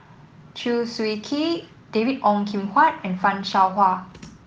Chew Swee Kee David Ong Kim Huat and Fan Shao Hua